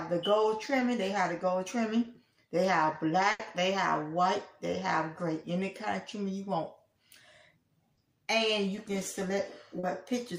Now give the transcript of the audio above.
the gold trimming. They have the gold trimming. They have black. They have white. They have gray. Any kind of trimming you want. And you can select what pictures.